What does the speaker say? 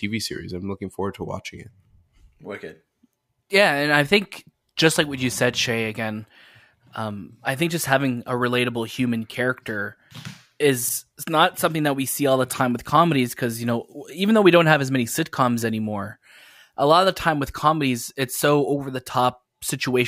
TV series. I'm looking forward to watching it. Wicked. Yeah, and I think just like what you said, Shay. Again, um, I think just having a relatable human character is not something that we see all the time with comedies because you know even though we don't have as many sitcoms anymore, a lot of the time with comedies it's so over the top situational